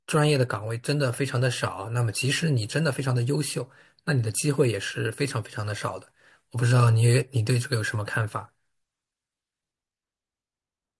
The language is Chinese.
专业的岗位真的非常的少，那么即使你真的非常的优秀，那你的机会也是非常非常的少的。我不知道你你对这个有什么看法？